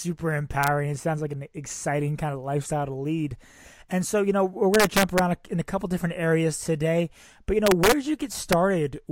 Super empowering. It sounds like an exciting kind of lifestyle to lead. And so, you know, we're going to jump around in a couple different areas today. But, you know, where did you get started